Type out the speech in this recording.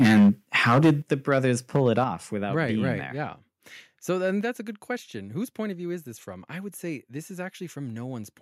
And how did the brothers pull it off without right, being right, there? Yeah. So then that's a good question. Whose point of view is this from? I would say this is actually from no one's